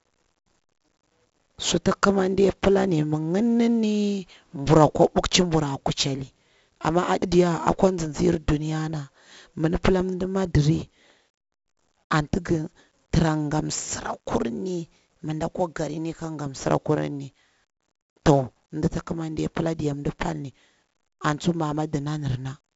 sutu ƙa man de palani, ma nganini mbru kwa ɓukchi, mbrura kuchali, amma ɗiya akwa nzizi duniya ma nda pala nda madari anta nga tara nga simra kurni ma nda kwa garin sura kurni, to ndagi ƙa mande pala ɗiya nda pani an tsu mamadu na narna